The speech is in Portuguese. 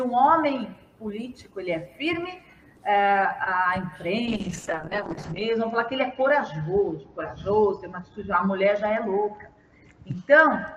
um homem político ele é firme, é, a imprensa, né, os meios, vão falar que ele é corajoso, corajoso, tem uma atitude, a mulher já é louca. Então,